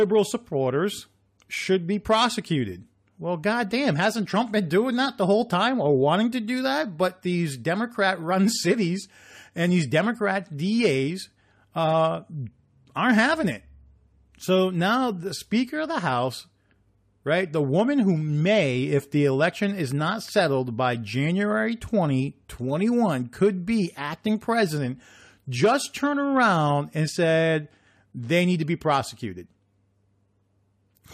liberal supporters should be prosecuted. Well, goddamn, hasn't Trump been doing that the whole time or wanting to do that? But these Democrat run cities and these Democrat DAs uh, aren't having it. So now the Speaker of the House, right, the woman who may, if the election is not settled by January 2021, could be acting president just turn around and said they need to be prosecuted.